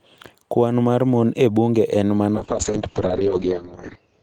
Kwan mar mon e bunge en mana pasent prariyo gi ang'wen